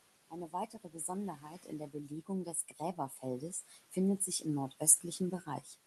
Eine weitere Besonderheit in der Belegung des Gräberfeldes findet sich im nordöstlichen Bereich.